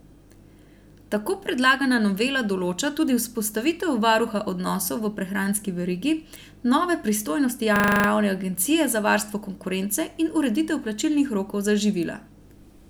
Tako predlagana novela določa tudi vzpostavitev varuha odnosov v prehranski verigi, nove pristojnosti javne agencije za varstvo konkurence in ureditev plačilnih rokov za živila.